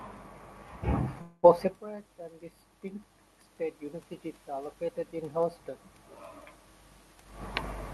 Four separate and distinct state universities are located in Houston.